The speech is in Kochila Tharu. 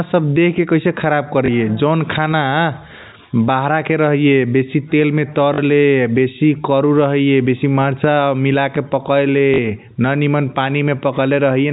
सब देह के कैसन खरब करैया जॉन खाना । बाहरा के रहैया बेसी तेल मे तरले बेसी करू रहैया । बेसी मरचा मिलके पकायले ननीमान पानी पकायले रहैया